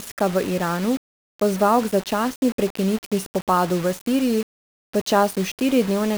obiska v Iranu pozval k začasni prekinitvi spopadov v Siriji v času štiridnevnega